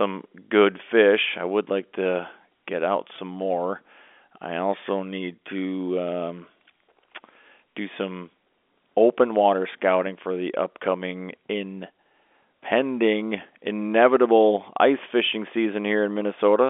some good fish. I would like to get out some more. I also need to um, do some open water scouting for the upcoming in pending inevitable ice fishing season here in Minnesota.